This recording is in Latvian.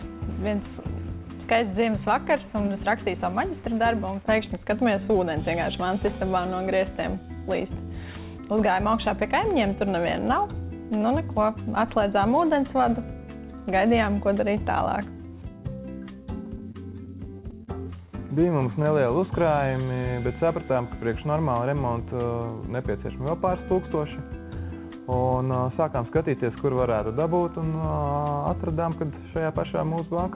viens skaists ziemas vakars, un es rakstīju savu maģistra darbu, un pēkšņi skatāmies ūdens vienkārši mans istabā no griestiem līst. Uzgājām augšā pie kaimiņiem, tur neviena nav. Nu neko, atslēdzām ūdensvadu, gaidījām, ko darīt tālāk. Bija mums nelieli uzkrājumi, bet sapratām, ka priekš normāla remonta uh, nepieciešami vēl pāris tūkstoši. Un uh, sākām skatīties, kur varētu dabūt, un uh, atradām, ka šajā pašā mūsu bankā.